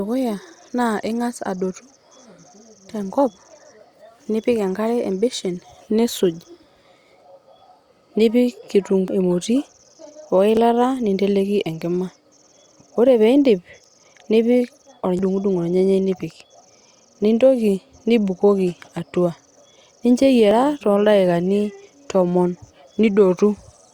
dukuya naa ingas adotu tenkop , nipik enkare embeshen , nisuj ,nipik kitunguu emoti oe ilata ninteleki enkima . ore pindip nipik nidungdung ornyanyai nipik ,nintoki nibukoki atua , nincho eyiera toldaikani tomon nidotu .